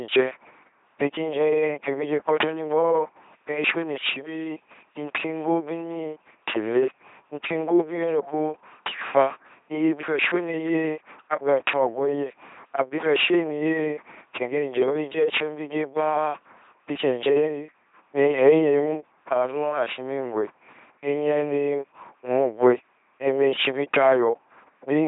jai beki deŋ ke kɔɔto ni bɔɔ beki suni chibi ŋkin gobin mi ke le ngwai ubin yɔɔnuko ke kweu iyi baka sonɛye gatoh gwayeh abeka she niyɛ ke gai jah ajaichum beke bã beke jah mi hɛ̃hiyɛ aron ashe mi gwai ayihɛŋan iyɔɔŋ gwai imɛ chibi tayø beke